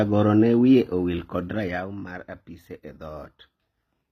jagoro ne wiye owil kod rayaw mar apise e dhoot